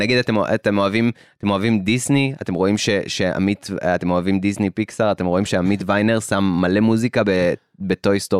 נגיד אתם, אתם, אוהבים, אתם אוהבים דיסני, אתם רואים ש, שעמית, אתם אוהבים דיסני פיקסאר, אתם רואים שעמית ויינר שם מלא מוזיקה בטוי סטורי